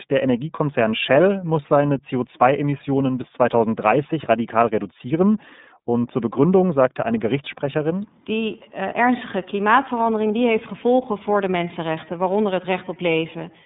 der Energiekonzern Shell muss seine CO2-Emissionen bis 2030 radikal reduzieren und zur Begründung sagte eine Gerichtssprecherin: Die äh, ernstige Klimaatverandering die heeft Gevolgen voor de Menschenrechten, waaronder het Recht op Leven.